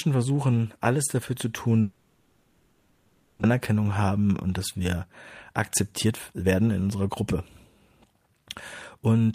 versuchen alles dafür zu tun, Anerkennung haben und dass wir akzeptiert werden in unserer Gruppe. Und